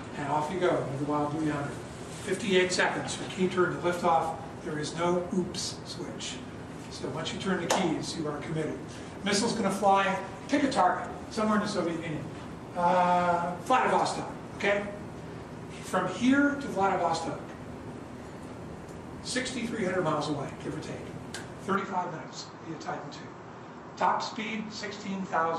and off you go with the Wild Blue Yonder. 58 seconds for key turn to lift off. There is no oops switch. So once you turn the keys, you are committed. Missile's going to fly, pick a target, somewhere in the Soviet Union. Uh, Vladivostok, okay? From here to Vladivostok, 6,300 miles away, give or take. 35 minutes via Titan II. Top speed, 16,000